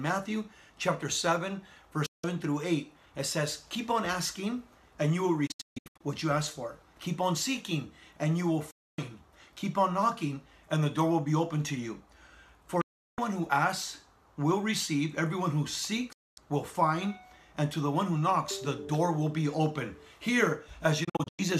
Matthew chapter 7, verse 7 through 8. It says, Keep on asking, and you will receive what you ask for. Keep on seeking, and you will find. Keep on knocking, and the door will be open to you. For everyone who asks will receive, everyone who seeks will find, and to the one who knocks, the door will be open. Here, as you know, Jesus